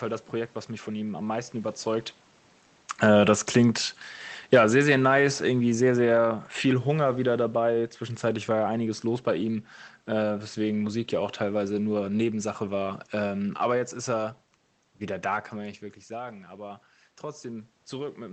Fall das Projekt, was mich von ihm am meisten überzeugt. Äh, das klingt ja, sehr, sehr nice. Irgendwie sehr, sehr viel Hunger wieder dabei. Zwischenzeitlich war ja einiges los bei ihm, äh, weswegen Musik ja auch teilweise nur Nebensache war. Ähm, aber jetzt ist er wieder da, kann man nicht wirklich sagen. Aber trotzdem zurück mit einem sehr,